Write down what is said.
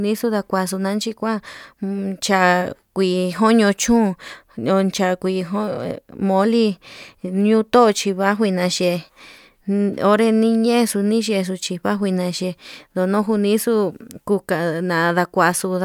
nixo ndakuaxo nanchi kua, cha'a kuii joño chún yoncha kui jó moli ñuotu xhi huajuina ye'e onre niñexu niyexu chí huajui neye'e ndono junixu kuka ndanakuaxu